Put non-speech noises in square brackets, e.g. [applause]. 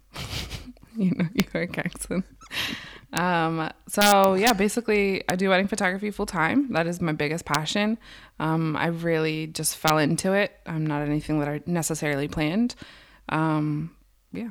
[laughs] you know you're York accent. [laughs] um, so yeah, basically, I do wedding photography full time. That is my biggest passion. Um, I really just fell into it. I'm not anything that I necessarily planned. Um, yeah.